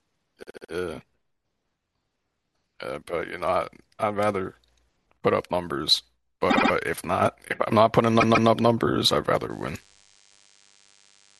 Yeah, uh, but you know, I, I'd rather. put up numbers. But if not, if I'm not putting up numbers, I'd rather win.